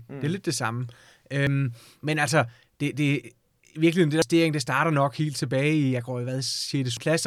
Mm. Det er mm. lidt det samme. Øhm, men altså, det, det, virkelig det der investering, det starter nok helt tilbage i, jeg går i hvad, 6. 7. klasse